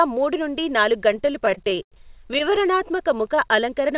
మూడు నుండి నాలుగు గంటలు పట్టే వివరణాత్మక ముఖ అలంకరణ